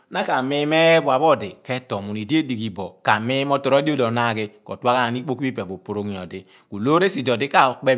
na ka min ni mo ephua pho odi ke tool muun idi edighi bo kamiini mo tro adio di odi aghi otuan ghan ikpoki phi pe pho oporoogh nyodi. Loor esi di odi koopeh bo